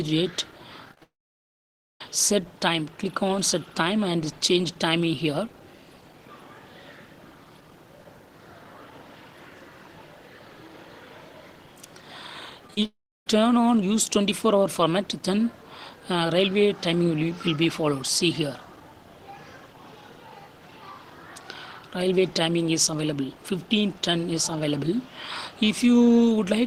date set time click on set time and change time in here if turn on use 24 hour format then uh, railway timing will be followed see here railway timing is available 15 ton is available if you would like